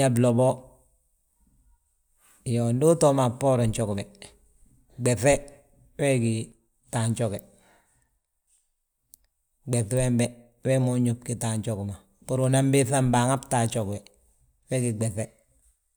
yaa blobo. Iyoo, ndu utoo mo a bboorin jog be, ɓeŧe, wee gí ta joge, ɓeŧi wembe, wee ma wi ñó gi bta jogi ma. Bbúru unan biiŧa mbaŋa ta a jogi we, we gi ɓeŧe.